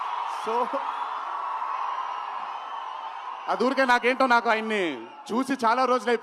so అది దూరికే నాకేంటో నాకు ఆయన్ని చూసి చాలా రోజులు